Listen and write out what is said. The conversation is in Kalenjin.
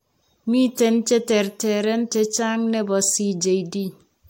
Miten che terteren chechang' ne po CJD.